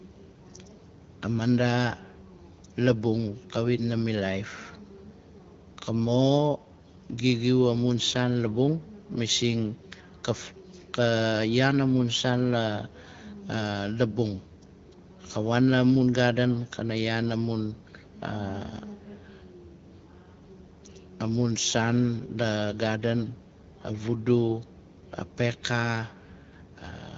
A manda labung kawit na- i milaif, ka mo gigiu amun saan labung masing, ka iyaan amun saan la- labung. Ka waan la mun gaden, kana yaan amun saan la gaden, a vudu, a peka,